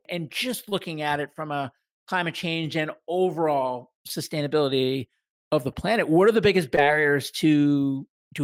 and just looking at it from a climate change and overall sustainability of the planet. What are the biggest barriers to doing